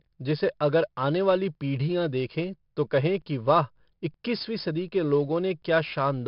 जिसे अगर आने वाली पीढ़ियाँ देखें तो कहें कि वाह इक्कीसवीं सदी के लोगों ने क्या शानदार